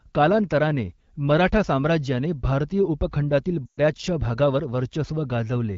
कालांतराने, मराठा साम्राज्याने भारतीय उपखंडातील बऱ्याचश्या भागावर वर्चस्व गाजवले.